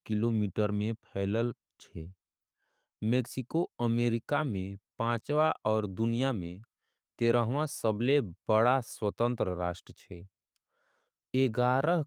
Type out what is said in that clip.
किलोमीटर में फैलल छे। मेक्सिको अमेरिका में पांचवा और दुनिया में तेरवा सबले। बड़ा स्वतंत्र राष्ट्र छे ग्यारह